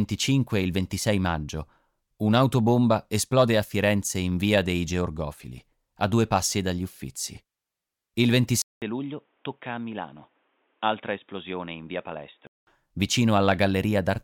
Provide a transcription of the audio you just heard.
25 e il 26 maggio, un'autobomba esplode a Firenze in via dei Georgofili, a due passi dagli Uffizi. Il 27 luglio tocca a Milano, altra esplosione in via Palestro, vicino alla Galleria d'arte